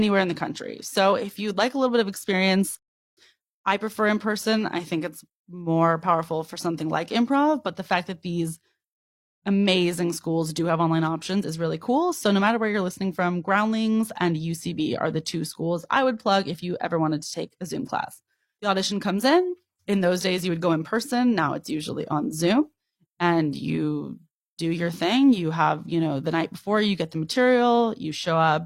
anywhere in the country. So if you'd like a little bit of experience, I prefer in person. I think it's more powerful for something like improv, but the fact that these amazing schools do have online options is really cool. So no matter where you're listening from, Groundlings and UCB are the two schools I would plug if you ever wanted to take a Zoom class. The audition comes in. In those days you would go in person, now it's usually on Zoom and you do your thing. You have, you know, the night before you get the material, you show up